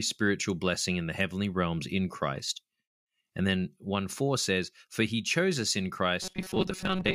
spiritual blessing in the heavenly realms in Christ. And then 1 4 says, For he chose us in Christ before the foundation